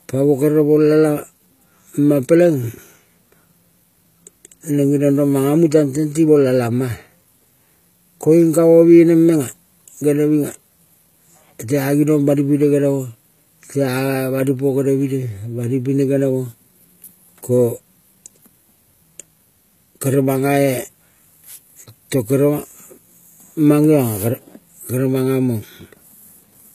pamo kere bola lama peleng neng geniong rong manga mutang teng ti bola lama-a. Koiung kamo meneng menga geneminga. Tea gineng bani pine genemo tea banipo genemine banipino genemo ko keremangae to kerema mangeo nga kere, keremanga moa.